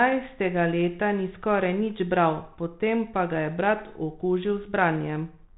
sedemnajstega leta ni skoraj nič bral, potem pa ga je brat okužil z branjem.